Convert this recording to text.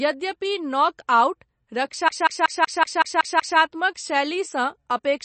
यद्यपि नॉकआउट, रक्षात्मक शैलीसँ,